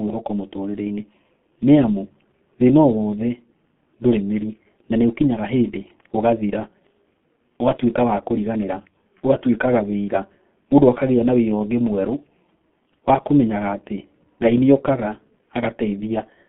mwĩhoko mũtũrĩre-inĩ. Nĩ amu thĩna o wothe ndũrĩ mĩri na nĩ ũkinyaga hĩndĩ ũgathira. Ũgatuĩka wa kũriganĩra, ũgatuĩkaga wĩira, mũndũ akagĩa na wĩira ũngĩ mwerũ wa kũmenya atĩ, Ngai nĩ okaga agateithia